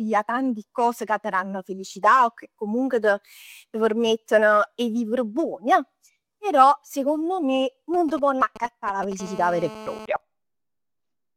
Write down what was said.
piglià tanti cos ca t' dann 'a felicità, o che comunque t' t' permettono 'e vivere buon ja. Però secondo me nun t' ponn accattà 'a felicità vera e propria.